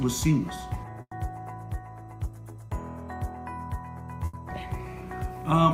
was seamless. Um,